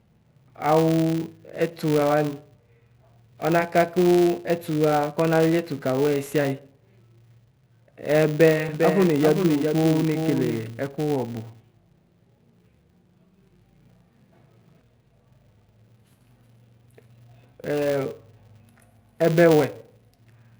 awʋ ɛtɔhɑ wanu ɔnakakɔ ɛbɛwɛ mʋanɩ akɔ nɩkpɛ hlɩ ɛfɔɛ